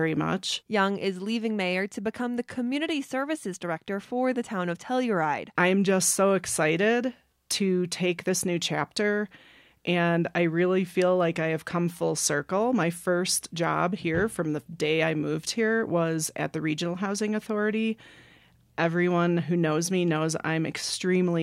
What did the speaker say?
much. Young is leaving mayor to become the community services director for the town of Telluride. I'm just so excited to take this new chapter and I really feel like I have come full circle. My first job here from the day I moved here was at the Regional Housing Authority everyone who knows me knows I'm extremely